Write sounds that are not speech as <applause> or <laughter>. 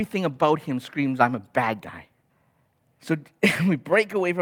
everything about him screams, I'm a bad guy. So <laughs> we break away